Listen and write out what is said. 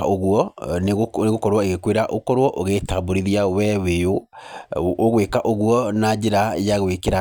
ũguo nĩ ĩgũkorwo ĩgĩkwĩra wĩtambũrithie we wĩ ũũ, ũgwĩka ũguo na njĩra ya gwĩkĩra